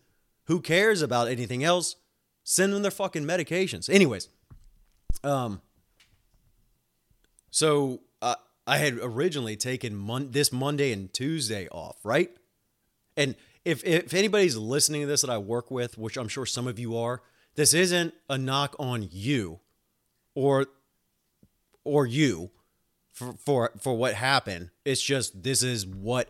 who cares about anything else? Send them their fucking medications. Anyways, um, so uh, I had originally taken mon- this Monday and Tuesday off, right? And if if anybody's listening to this that I work with, which I'm sure some of you are, this isn't a knock on you, or or you for for for what happened. It's just this is what